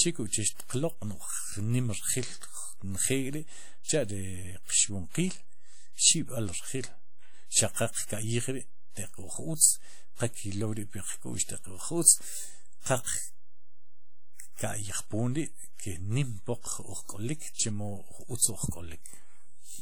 uche xtiq loq', no'j nim rjil njeel k'ri', cha'ri qxwinqiil, xib'al rjil xaq qal qka'yij ri'taq uj utz qa kylow ri puq k'u'x taq uj utz qaqka'yejpoon ri'ke nim poq uj k'olik chemo utz uj k'olik.